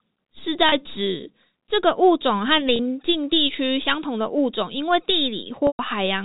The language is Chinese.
是在指这个物种和邻近地区相同的物种，因为地理或海洋